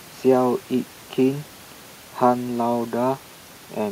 Seow Yit Kin Han Lao DA and